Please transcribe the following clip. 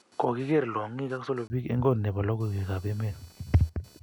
kokiker longik ak solobik eng kot nebo logoywek ab emee